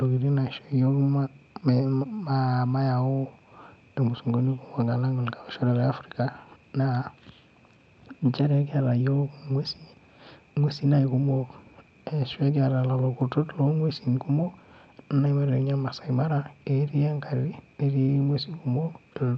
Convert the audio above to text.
intokitin naisho iyiok mayau imusunguni kumok alang le Africa naa, nchere kiyata iyiok inguesi nai kumok ashu ekiata lelo kutot loo nguesi kumok. Neaku ore ninye maasai mara netii inguesi kumok,